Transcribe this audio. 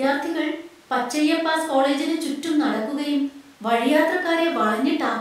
വിദ്യാർത്ഥികൾ പച്ചയ്യപ്പാസ് കോളേജിന് ചുറ്റും നടക്കുകയും, വഴിയാത്രക്കാരെ വളഞ്ഞിട്ട്